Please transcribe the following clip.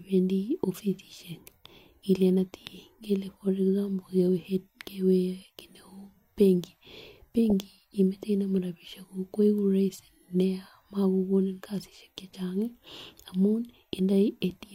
kependii offisisiek ilen hatii ngele for example kewee kii neu benki, benki nimoche icheru rabishek kuk koigu roisi nia mokokonin kasishek chechangi amun indoi ATM